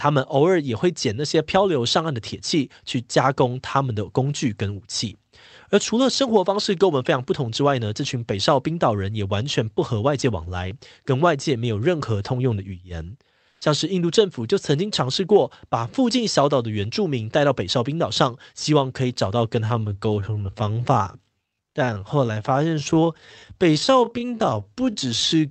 他们偶尔也会捡那些漂流上岸的铁器，去加工他们的工具跟武器。而除了生活方式跟我们非常不同之外呢，这群北哨冰岛人也完全不和外界往来，跟外界没有任何通用的语言。像是印度政府就曾经尝试过把附近小岛的原住民带到北哨冰岛上，希望可以找到跟他们沟通的方法，但后来发现说，北哨冰岛不只是